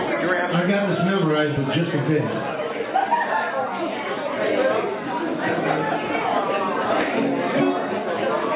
but just in case.